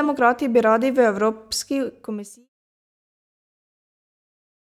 Socialdemokrati bi radi v Evropski komisiji videli svojo kolegico Tanjo Fajon,